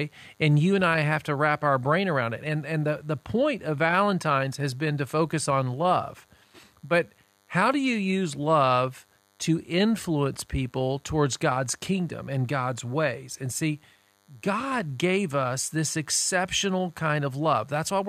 And you and I have to wrap our brain around it. And and the, the point of Valentine's has been to focus on love. But how do you use love to influence people towards God's kingdom and God's ways? And see, God gave us this exceptional kind of love. That's what